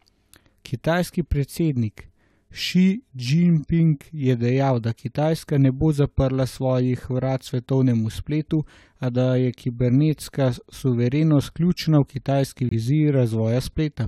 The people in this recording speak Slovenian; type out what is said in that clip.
Kitajski predsednik Ši Džinping je dejal, da Kitajska ne bo zaprla svojih vrat svetovnemu spletu, a da je kibernetska suverenost ključna v kitajski viziji razvoja spleta.